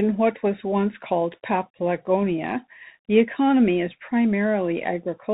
in what was once called Paphlagonia, The economy is primarily agricultural.